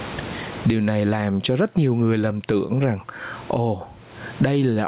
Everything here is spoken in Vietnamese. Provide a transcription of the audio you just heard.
điều này làm cho rất nhiều người lầm tưởng rằng ồ đây là